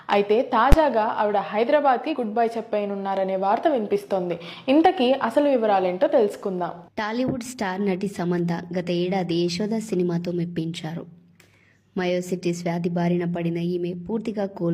అయితే తాజాగా ఆవిడ హైదరాబాద్కి గుడ్ బై చెప్పేయనున్నారనే వార్త వినిపిస్తోంది ఇంతకీ అసలు వివరాలేంటో తెలుసుకుందాం టాలీవుడ్ స్టార్ నటి సమంత గత ఏడాది యశోద సినిమాతో మెప్పించారు మయోసిటీస్ వ్యాధి బారిన పడిన ఈమె పూర్తిగా